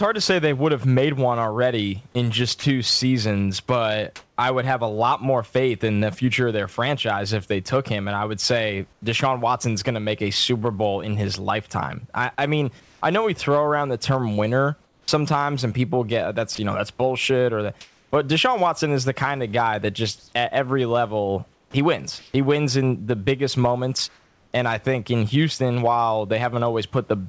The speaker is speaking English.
hard to say they would have made one already in just two seasons, but I would have a lot more faith in the future of their franchise if they took him. And I would say Deshaun Watson's going to make a Super Bowl in his lifetime. I, I mean, I know we throw around the term winner sometimes and people get that's, you know, that's bullshit or that. But Deshaun Watson is the kind of guy that just at every level, he wins. He wins in the biggest moments. And I think in Houston, while they haven't always put the